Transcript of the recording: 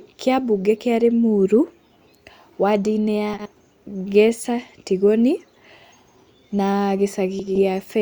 kĩa mbunge kĩa Limuru, wadi-inĩ ya Ngesa Tigoni, na gĩcagi gĩa